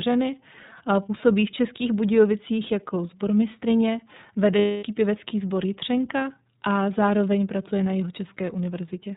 kořeny. Působí v Českých Budějovicích jako zbormistrině, vede pěvecký sbor Jitřenka a zároveň pracuje na jeho České univerzitě.